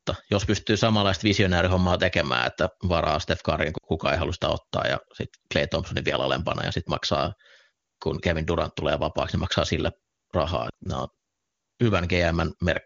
jos pystyy samanlaista visionäärihommaa tekemään, että varaa Steph Karin, kun kukaan ei halusta ottaa, ja sitten Clay Thompsonin vielä alempana, ja sitten maksaa, kun Kevin Durant tulee vapaaksi, niin maksaa sillä rahaa, että nämä on hyvän GM-merkkejä.